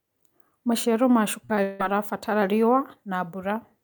Macĩaro ma cũkarĩ marabatara rĩũa na mbũra